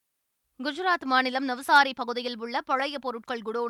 குஜராத் மாநிலம் நவசாரி பகுதியில் உள்ள பழைய பொருட்கள் குடோனில்